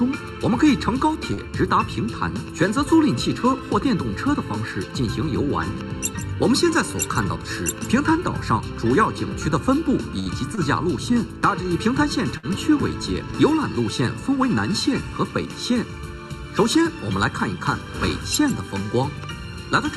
中，我们可以乘高铁直达平潭，选择租赁汽车或电动车的方式进行游玩。我们现在所看到的是平潭岛上主要景区的分布以及自驾路线，大致以平潭县城区为界，游览路线分为南线和北线。首先，我们来看一看北线的风光。来到